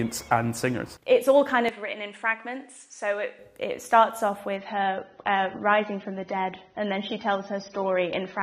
audience and singers. It's all kind of written in fragments, so it it starts off with her uh, rising from the dead, and then she tells her story in